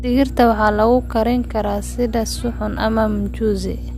Digirta waxaa lagu karin karaa sidii suxuun ama mchuzi.